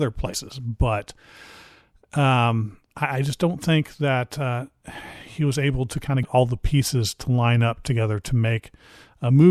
places. But um, I, I, just don't think that uh, he was able to kind of all the pieces to line up together to make a movie